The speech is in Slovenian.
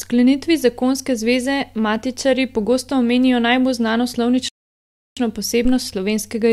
sklenitvi zakonske zveze matičarji pogosto omenijo najbolj znano slovnično posebnost slovenskega